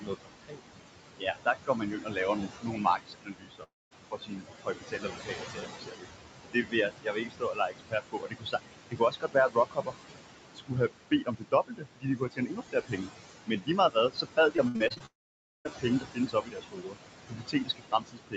noget konkret? Ja, der går man jo ind og laver nogle, nogle markedsanalyser, får sine højbetalte advokater til at analysere det. Og det vil jeg, jeg vil ikke stå og lege ekspert på. Og det kunne, det kunne også godt være, at Rockhopper skulle have bedt om det dobbelte, fordi de kunne have tjent endnu flere penge. Men lige meget hvad, så bad de om en masse penge, der findes op i deres hoveder. Hypotetiske fremtidspenge.